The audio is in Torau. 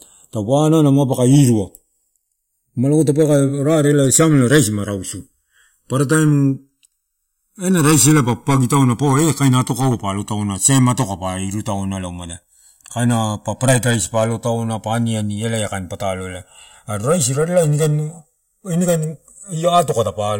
taupa ana ana ma paka irua, malago tepeua karare elai siamla raisi ma rausu, parataim elana raisi elai pa papagi taona pa irutaona pa aniani ela kain patalo elae. Aree raisi rarelae inikaini, inikaini atoka dapa